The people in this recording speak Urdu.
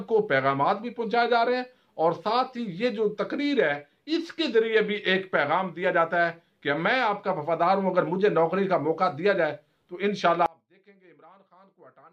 کو پیغامات بھی پہنچائے جا رہے ہیں اور ساتھ ہی یہ جو تقریر ہے اس کے ذریعے بھی ایک پیغام دیا جاتا ہے کہ میں آپ کا وفادار ہوں اگر مجھے نوکری کا موقع دیا جائے تو انشاءاللہ آپ دیکھیں گے عمران خان کو ہٹانے